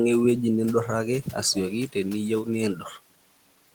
impanga ewueji niduraki asioki teniyieu nidurr